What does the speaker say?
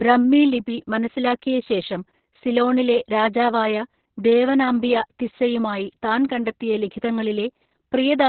ബ്രഹ്മി ലിപി മനസ്സിലാക്കിയ ശേഷം, സിലോണിലെ രാജാവായ ദേവനാമ്പിയ തിസ്സയുമായി താൻ കണ്ടെത്തിയ ലിഖിതങ്ങളിലെ